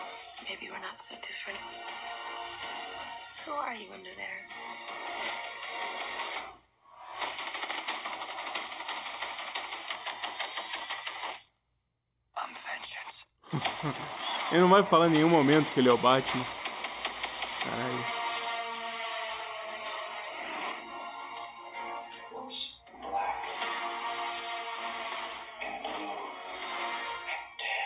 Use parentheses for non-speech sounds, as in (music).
Maybe we're not so different. Who are you under there? I'm vengeance. (laughs) Ele não vai falar em nenhum momento que ele é o Batman. Caralho.